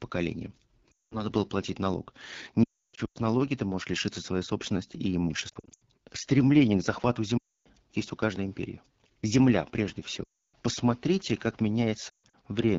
поколения. надо было платить налог. Не уплачиваешь налоги, ты можешь лишиться своей собственности и имущества. Стремление к захвату земли есть у каждой империи. Земля прежде всего. Посмотрите, как меняется время.